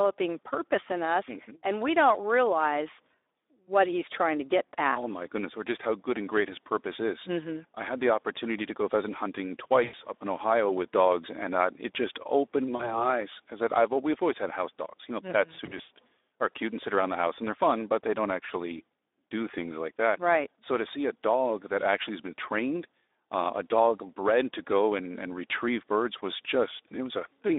developing purpose in us mm-hmm. and we don't realize what he's trying to get at. Oh my goodness, or just how good and great his purpose is. Mm-hmm. I had the opportunity to go pheasant hunting twice up in Ohio with dogs, and uh, it just opened eyes because I've we've always had house dogs, you know, mm-hmm. pets who just are cute and sit around the house and they're fun, but they don't actually do things like that. Right. So to see a dog that actually has been trained. Uh, a dog bred to go and, and retrieve birds was just, it was a thing